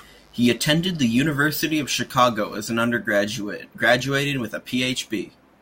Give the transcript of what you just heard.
He attended the University of Chicago as an undergraduate, graduating with a Ph.B.